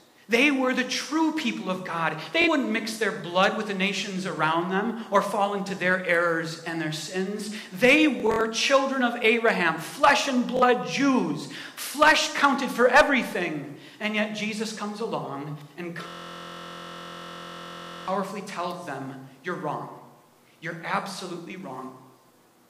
They were the true people of God. They wouldn't mix their blood with the nations around them or fall into their errors and their sins. They were children of Abraham, flesh and blood Jews. Flesh counted for everything. And yet Jesus comes along and powerfully tells them, You're wrong. You're absolutely wrong.